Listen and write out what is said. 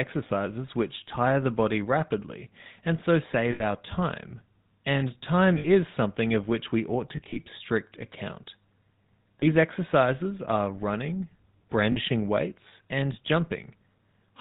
exercises which tire the body rapidly, and so save our time. And time is something of which we ought to keep strict account. These exercises are running, brandishing weights, and jumping,